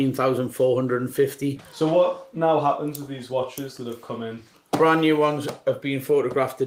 14,450. So what now happens with these watches that have come in? Brand new ones have been photographed